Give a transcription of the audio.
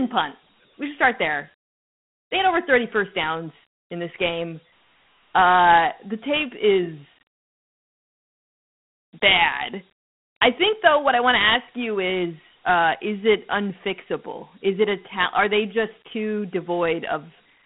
punt. We should start there. They had over 30 first downs in this game. Uh, the tape is bad. I think though what I want to ask you is uh is it unfixable? Is it a are they just too devoid of